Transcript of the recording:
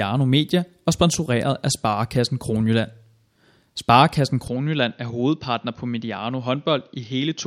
Mediano Media og sponsoreret af Sparekassen Kronjylland. Sparekassen Kronjylland er hovedpartner på Mediano håndbold i hele